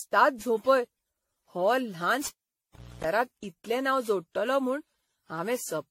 कास्ताद झोंपय ! हो ल्हान बाजारांत इतलें नांव जोडटलो म्हूण हांवें